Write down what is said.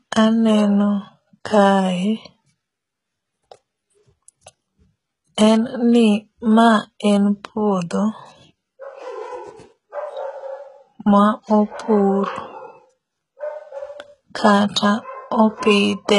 aneno kae en ni ma en puodho ma opur kata opidhe